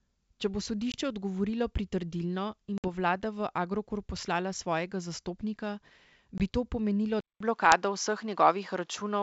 Če bo sodišče odgovorilo pritrdilno in bo vlada v Agrokor poslala svojega zastopnika, bi to pomenilo deblokado vseh njegovih računov